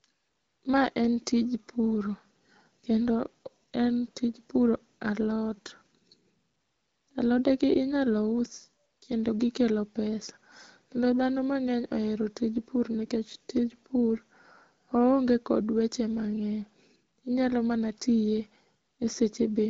Ma en tij puro, kendo en tij puro alot. Alodegi inyalo us kendo gikelo pesa. Kendo dhano mang'eny ohero tij pur nikech tij pur oonge kod weche mang'eny. Inyalo mana tiye e seche be